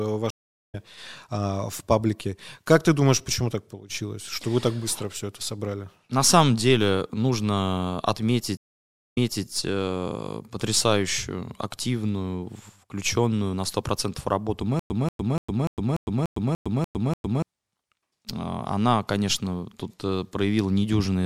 вашей а, в паблике. Как ты думаешь, почему так получилось, что вы так быстро все это собрали? На самом деле нужно отметить э, потрясающую, активную, включенную на 100% работу а, она, конечно, тут э, проявила недюжинные